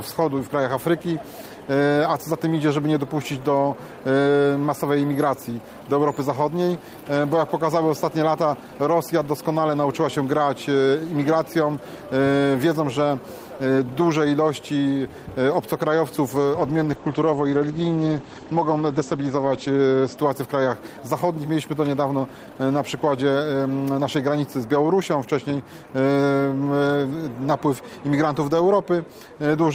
Wschodu i w krajach Afryki. E, a co za tym idzie, żeby nie dopuścić do e, masowej imigracji do Europy Zachodniej, e, bo jak pokazały ostatnie lata, Rosja doskonale nauczyła się grać imigracją, wiedzą, że duże ilości obcokrajowców odmiennych kulturowo i religijnie mogą destabilizować sytuację w krajach zachodnich. Mieliśmy to niedawno na przykładzie naszej granicy z Białorusią, wcześniej napływ imigrantów do Europy duży,